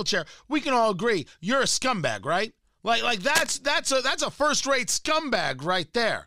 wheelchair. We can all agree you're a scumbag, right? Like like that's that's a that's a first-rate scumbag right there.